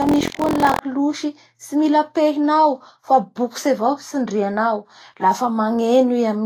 misy koa ny akoklosy tsy mila pehinao fa bokotsy avao tsindrianao afa mangeno i amin'nigny